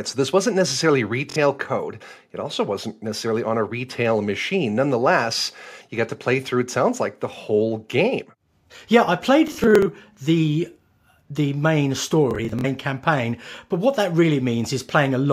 so this wasn't necessarily retail code. It also wasn't necessarily on a retail machine. Nonetheless, you got to play through, it sounds like, the whole game. Yeah, I played through the the main story, the main campaign. But what that really means is playing a lot